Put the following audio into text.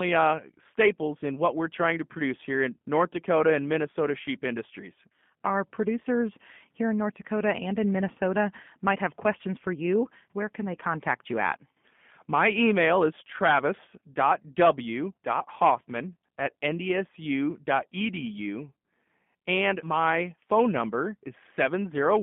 uh, staples in what we're trying to produce here in North Dakota and Minnesota sheep industry series. Our producers here in North Dakota and in Minnesota might have questions for you. Where can they contact you at? My email is travis.w.hoffman at ndsu.edu. And my phone number is 701